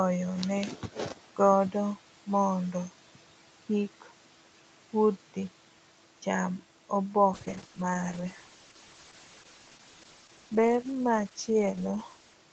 ne godo mondo kik kudni cham oboke mare. Ber machielo